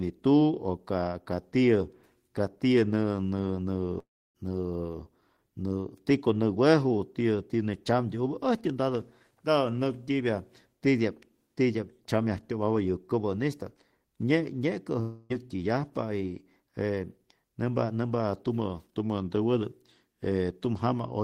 tuj o ka ka tiyä ka tiyä nä nä nä nä nä tiko nä weju, tiyä nä tzyamtyoupä, äjtyä ntatä ntatä näktyäpya titi'ap titia'ap tzyamyajtyo'päpä yä kopä'nista'p, nye nye'kä' nyäktyäyajpa y je nämpa nämpa tumä tumä ntäwätä' je tumjama